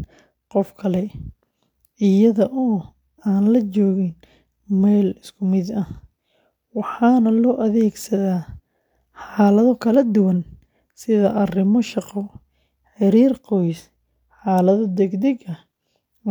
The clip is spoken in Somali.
qof kale iyada oo aan la joogin meel isku mid ah, waxaana loo adeegsadaa xaalado kala duwan sida arrimo shaqo, xiriir qoys, xaalado degdeg ah